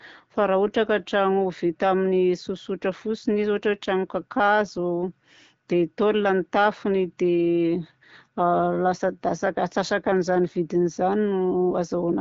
Fa raha ohatra ka tragno vita amin'ny tsotsotra fotsiny izy, ohatra hoe tragno kakazo, dia tôle ny tafony dia latsadatsaka atsasakan'izany vidiny zany no azahoagna